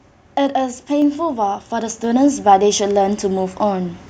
IT is painful for the students but they should learn to move on